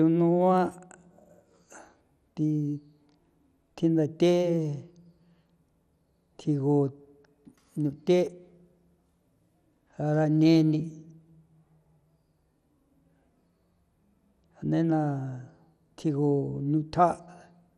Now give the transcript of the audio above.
Thunua' thi thi ntha the thjigu nuthe' jaara neni nena thjigu nutha'